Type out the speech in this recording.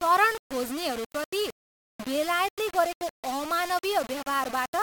शरण खोज्नेहरूप्रति बेलायतले गरेको अमानवीय व्यवहारबाट